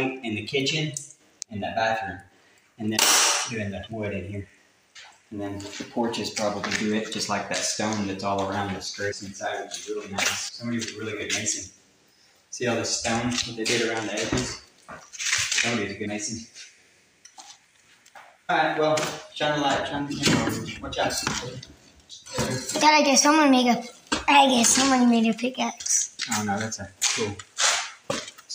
in the kitchen and that bathroom. And then doing the wood in here. And then the porches probably do it just like that stone that's all around the skirting is inside, which is really nice. Somebody was a really good mason. See all the stone that they did around the edges? Somebody's a good mason. Alright, well, shine the light, shine the light to Watch out. Gotta get someone make a. I guess someone made a pickaxe. Oh no, that's a cool.